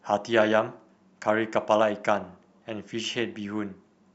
Hati ayam Kari kepala Ikan and fish head Bee Hoon